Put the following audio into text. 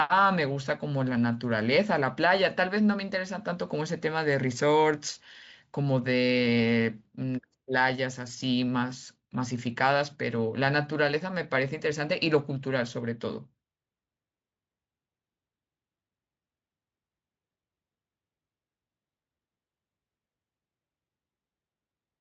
me gusta como la naturaleza, la playa. Tal vez no me interesa tanto como ese tema de resorts, como de playas así más masificadas, pero la naturaleza me parece interesante y lo cultural sobre todo.